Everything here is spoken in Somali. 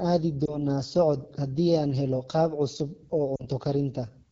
aadi doonaa socod haddii aan helo qaab cusub oo cunto karinta.